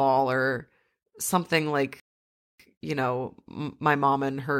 or something like you know m- my mom and her